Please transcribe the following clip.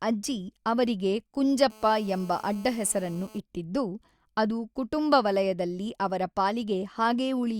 ಅಜ್ಜಿ ಅವರಿಗೆ ಕುಂಜಪ್ಪ ಎಂಬ ಅಡ್ಡಹೆಸರನ್ನು ಇಟ್ಟಿದ್ದು, ಅದು ಕುಟುಂಬ ವಲಯದಲ್ಲಿ ಅವರ ಪಾಲಿಗೆ ಹಾಗೇ